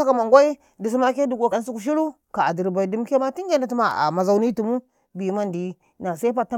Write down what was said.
eutaka mangwai desuma ke digo kaɗan suku shiru ka adribai, dumke ma tingenatuma amazauni tumu, bimandi na se fatta